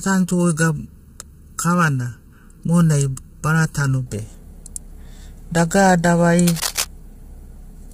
tanto gab kavana monai bara tanu be dagara davari